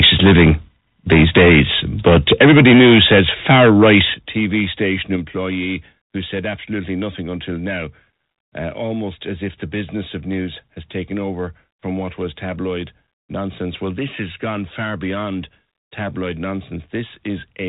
his living these days. But everybody knew says far right TV station employee who said absolutely nothing until now, uh, almost as if the business of news has taken over from what was tabloid nonsense. Well, this has gone far beyond tabloid nonsense. This is a